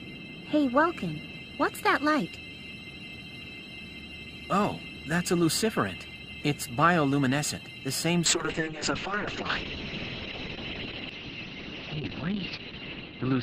Hey, Welkin, what's that light? Oh, that's a luciferant. It's bioluminescent. The same sort of thing as a firefly. Hey, wait. The